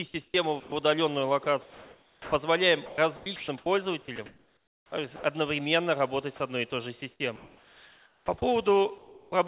систему в удаленную локацию – а позволяем различным пользователям э, одновременно работать с одной и той же системой. По поводу